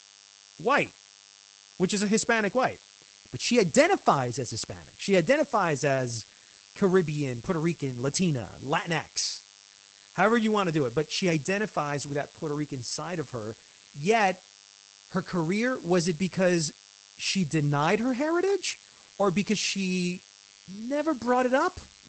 white, which is a Hispanic white. But she identifies as Hispanic. She identifies as Caribbean, Puerto Rican, Latina, Latinx however you want to do it. But she identifies with that Puerto Rican side of her. Yet her career was it because she denied her heritage or because she never brought it up?